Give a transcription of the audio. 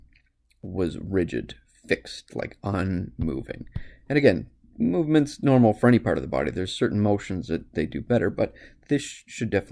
was rigid, fixed, like unmoving. And again, movement's normal for any part of the body. There's certain motions that they do better, but this should definitely